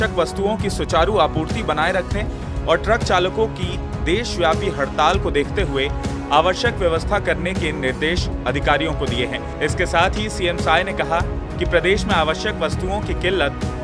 वस्तुओं की सुचारू आपूर्ति बनाए रखने और ट्रक चालकों की देशव्यापी हड़ताल को देखते हुए आवश्यक व्यवस्था करने के निर्देश अधिकारियों को दिए हैं इसके साथ ही सीएम साय ने कहा कि प्रदेश में आवश्यक वस्तुओं की किल्लत